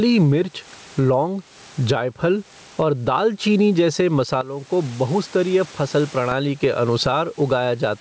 मिर्च, लौंग, जायफल और दालचीनी जैसे मसालों को बहु स्तरीय फसल प्रणाली के अनुसार उगाया जाता